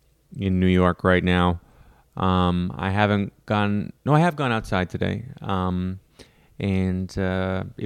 in New York right now. Um, I haven't gone. No, I have gone outside today, um, and uh, it